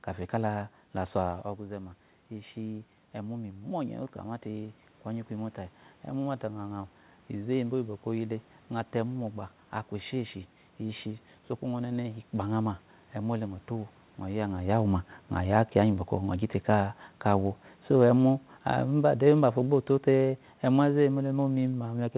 kafi kala la sa ɔquze ma ishi emu mi myɔnyewu mate kwɔnyi kuyi mo tayi emu mata ba øawu izeyi bo bɔkɔ iyile øa ta emu mogba aku esheshi ishisɔkuwo ngu ɔnenɛ ikpaøama emu ele øɔtowu øɔyawu ma øaya kiya ngi bɔkɔ øɔ gyi te ka wo so emu umba de unbafo gbo tote emu azeyi mo le mo